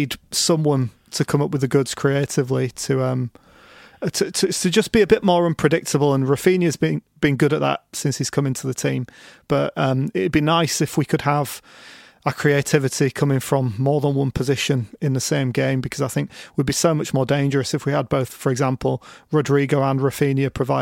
need someone to come up with the goods creatively to um to, to, to just be a bit more unpredictable. And Raphinha's been been good at that since he's come into the team. But um, it'd be nice if we could have our creativity coming from more than one position in the same game because I think we'd be so much more dangerous if we had both, for example, Rodrigo and Raphinha providing